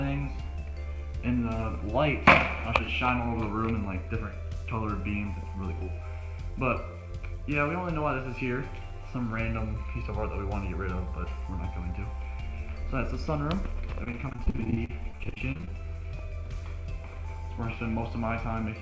things and the light actually shine all over the room in like different colored beams. It's really cool. But yeah, we don't really know why this is here. Some random piece of art that we want to get rid of, but we're not going to. So that's the sunroom. Then we can come into the kitchen. It's where I spend most of my time